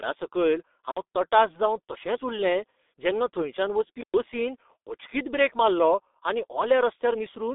सकयल हांव तटास जावन तशेंच उरलें जेन्ना थंयच्यान वचपी बसीन अचकीत ब्रेक मारलो आनी ओल्या रस्त्यार निसरून